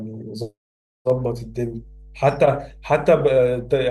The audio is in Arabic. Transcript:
يعني ظبط الدنيا حتى حتى بقى- يعني